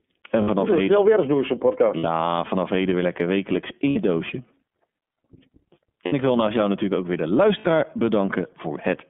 En vanaf heden... snel weer eens doen zo'n podcast. Ja, vanaf heden weer lekker wekelijks in je doosje. En ik wil naast jou natuurlijk ook weer de luisteraar bedanken voor het